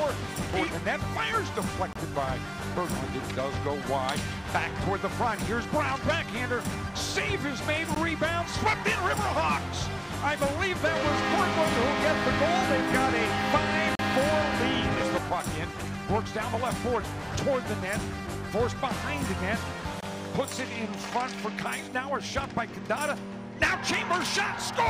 And that fires deflected by Berglund. It does go wide. Back toward the front. Here's Brown, backhander. Save is made, rebound, swept in Riverhawks. I believe that was Portland who gets the goal. They've got a 5-4 lead as the puck in. Works down the left boards toward the net. Forced behind the net puts it in front for Kynes. Now a shot by Kandata. Now Chambers shot, score!